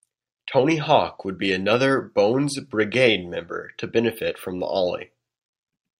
Tony Hawk would be another Bones Brigade member to benefit from the ollie.